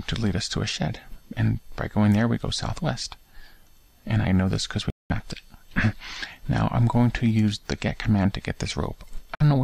to lead us to a shed. And by going there, we go southwest. And I know this because we mapped it. now I'm going to use the get command to get this rope. I don't know what